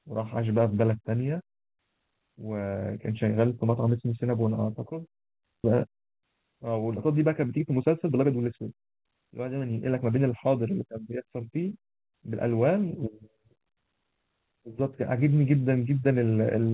وراح عاش بقى في بلد تانية وكان شغال في مطعم اسمه سينابون أعتقد بقى اه واللقطات دي بقى كانت بتيجي في المسلسل بالابيض والاسود اللي هو دايما ينقلك ما بين الحاضر اللي كان بيحصل فيه بالالوان بالظبط كده. عجبني جدا جدا ال- ال-